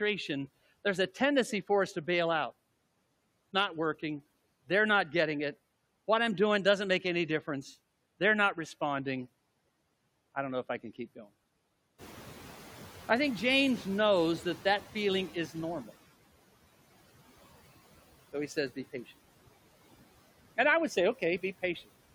frustration, there's a tendency for us to bail out. It's not working. They're not getting it. What I'm doing doesn't make any difference. They're not responding. I don't know if I can keep going. I think James knows that that feeling is normal. So he says, Be patient. And I would say, Okay, be patient.